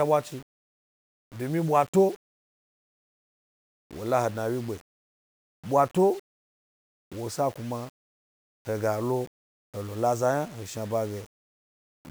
taɓwachi. Dumi ɓwato wo la he dna wyigbe, ɓwato, wo sa kuma he ga lo he la za yna he shnaba ge.